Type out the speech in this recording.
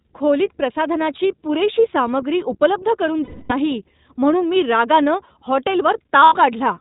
खोलीत प्रसाधनाची पुरेशी सामग्री उपलब्ध करून नाही म्हणून मी रागानं हॉटेलवर ताव काढला.